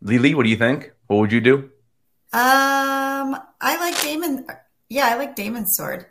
Lily, what do you think? What would you do? Um, I like Daemon. Yeah, I like Daemon's sword.